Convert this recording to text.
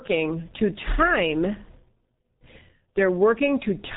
working to time, they're working to